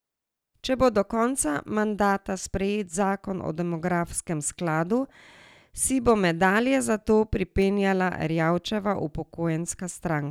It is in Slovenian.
Če bo do konca mandata sprejet zakon o demografskem skladu, si bo medalje za to pripenjala Erjavčeva upokojenska stranka.